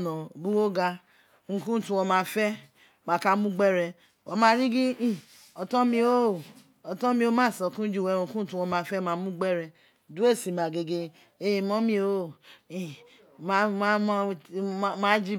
sono o bini wo gha uru ki urun ti wo ma fe ti a ku mu gbe re o ma ri gin oton mi we o, otanmi maa sokun urun ki urun ti wo ma fe mo wa mu gbe re di we si ma gege eh imummy o ma den